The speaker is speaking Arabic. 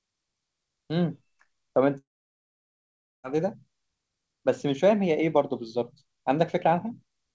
مم. طب أنت المتعددة؟ بس مش فاهم هي ايه برضه بالظبط عندك فكرة عنها؟